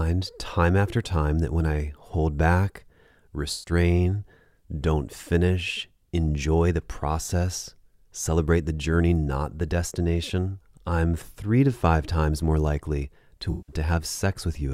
find time after time that when I hold back, restrain, don't finish, enjoy the process, celebrate the journey, not the destination, I'm three to five times more likely to to have sex with you